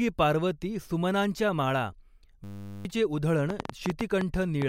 पार्वती सुमनांच्या माळा ॥ विभुतीचें उधळण शितिकंठ नीळा.